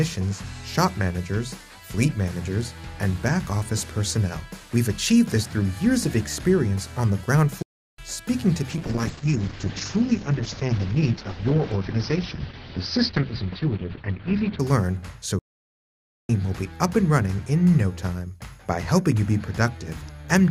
technicians, shop managers, fleet managers, and back office personnel. We've achieved this through years of experience on the ground floor, speaking to people like you to truly understand the needs of your organization. The system is intuitive and easy to learn, so team will be up and running in no time by helping you be productive,